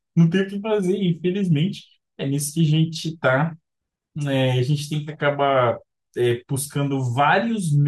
não tem o que fazer, infelizmente, é nisso que a gente tá né, a gente tem que acabar é, buscando vários